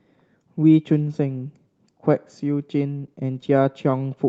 Wee Choon Seng Kwek Siew Jin and Chia Cheong Fook